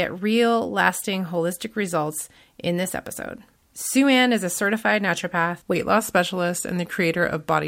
get real, lasting, holistic results in this episode. Sue Ann is a certified naturopath, weight loss specialist, and the creator of Body